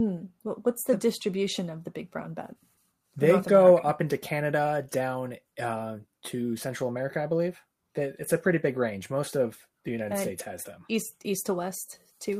Mm. What's the, the distribution of the big brown bat? They North go America. up into Canada, down uh, to Central America, I believe. It's a pretty big range. Most of the United and States has them. East, east to west, too.